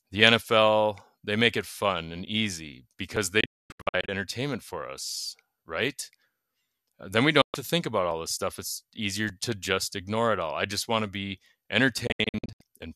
the NFL, they make it fun and easy because they just provide entertainment for us, right? Uh, then we don't to think about all this stuff. It's easier to just ignore it all. I just want to be entertained and